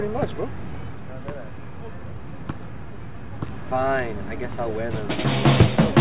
pretty much, bro. Fine, I guess I'll wear them.